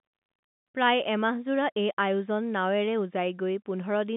প্ৰায় এমাহজোৰা এই আয়োজন নাৱেৰে উজাই গৈ পোন্ধৰ